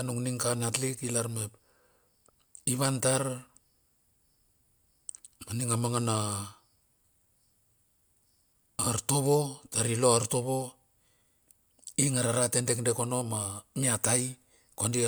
anung ning ka natlik. I lar mep, i van tar aning a manga na artovo tar ilo artovo ing ararate dekdek ona ma mia tai kondi